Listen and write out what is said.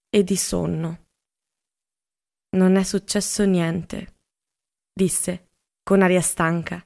e di sonno. Non è successo niente, disse con aria stanca.